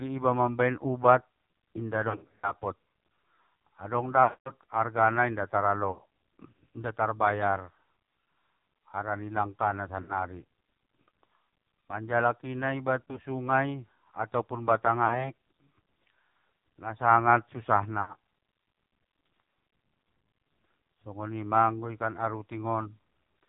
di iba mambaen ubat nadongbe dapot, adong dapot, argana inda taralo, inda tarbayar, harani langkana sannari, manjalakina iba sungai atopun batang nasangat susahna. Songonima anggao ikan aruting on,